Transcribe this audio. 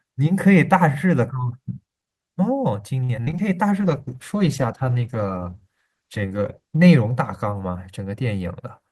您可以大致的告哦，今年您可以大致的说一下它那个整个内容大纲吗？整个电影的，